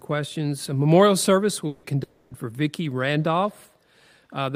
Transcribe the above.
questions. A memorial service will conducted for Vicki Randolph. Uh,